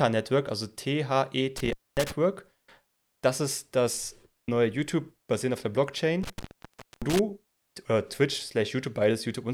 Network, also T-H-E-T-A Network. Das ist das neue YouTube basierend auf der Blockchain, du, oder äh, Twitch slash YouTube, beides YouTube und